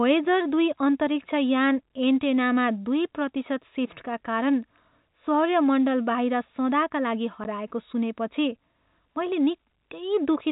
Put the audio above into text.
Voyager दुई अन्तरिक्ष यान एन्टेनामा दुई प्रतिशत सिफ्टका कारण सौर्यमण्डलबाहिर सदाका लागि हराएको सुनेपछि मैले निकै दुखित